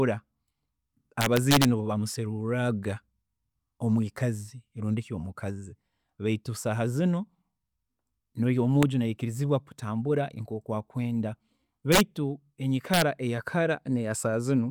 abazaire nibo baamuseeruriraga omwiikazi rundi ki omukazi baitu saaha zinu omwojo naikirizibwa kutambura nkoku akwenda baitu enyikara eyakara neya saaha zinu